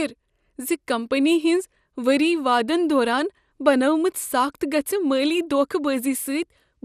ز کمپنی ہٕنٛز وری وادن دوران بنٲومٕژٍ ساخت گژھہِ مٲلی دوكھہٕ بٲزی سۭتۍ